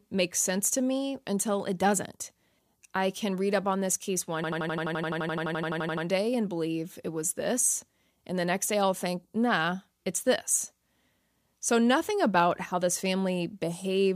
makes sense to me until it doesn't. I can read up on this case one day and believe it was this, and the next day I'll think, nah, it's this. So, nothing about how this family behaved